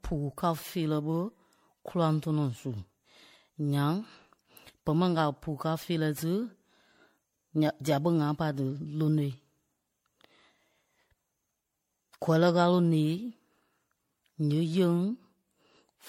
puu káo feerɛ ɓé kóraŋ tɔnɔ su. Ǹyaŋ bɛmɛlɛŋ kao puu káo feerɛi tí, ǹya- dîa ɓé ŋãa pá dí lonoi. Gɔ́lɛ ɣaloŋ lee Nyéŋ yeŋ